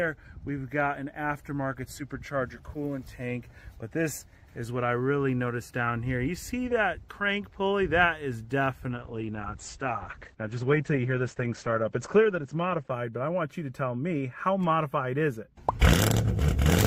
there, we've got an aftermarket supercharger coolant tank, but this is what I really noticed down here. You see that crank pulley? That is definitely not stock. Now just wait till you hear this thing start up. It's clear that it's modified, but I want you to tell me how modified is it?